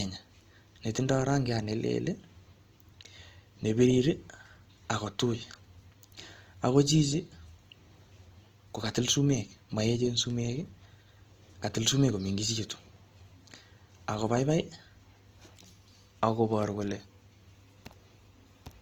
Kenya ne tindoi rangiat ne lel, ne birir, ako tui. Ako chichi, ko katil sumek, maechen sumek, katil sumek komengechitu. Akobaibai, akoboru kole